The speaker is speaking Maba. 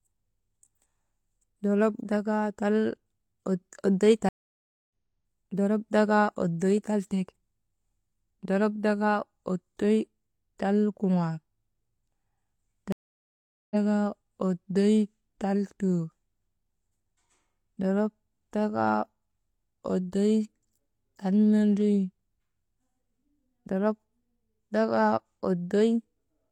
dolok dakaa tal «hesitation» oddoy tal dolok dakaa oddoy tal tek,, dolok dakaa oddoy tal kuŋaal,, dakaa oddoy tal tuur,, dolok dakaa oddoy tal mendrii,, dolok dakaa oddoy